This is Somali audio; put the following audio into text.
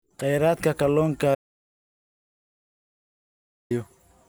Khayraadka kalluunka ilaaliyo.